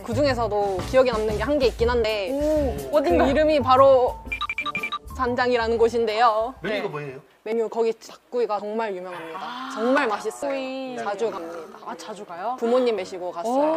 네. 그 중에서도 기억에 남는 게 한 개 있긴 한데 오, 어딘가 그 이름이 바로 산장이라는 곳인데요. 메뉴가 네. 뭐예요? 메뉴 거기 닭구이가 정말 유명합니다. 아 정말 맛있어요. 자주 갑니다. 아 자주 가요? 부모님 모시고 갔어요.